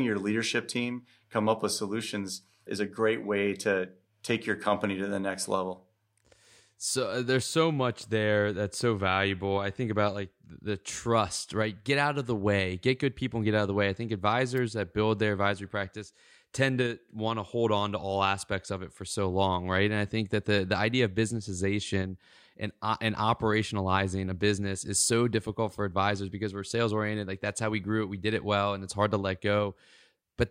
your leadership team come up with solutions is a great way to take your company to the next level so uh, there's so much there that's so valuable. I think about like the trust, right? Get out of the way, get good people and get out of the way. I think advisors that build their advisory practice tend to want to hold on to all aspects of it for so long, right? And I think that the the idea of businessization and uh, and operationalizing a business is so difficult for advisors because we're sales oriented. Like that's how we grew it, we did it well, and it's hard to let go. But